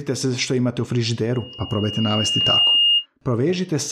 se što imate u frižideru, pa probajte navesti tako. Provežite sa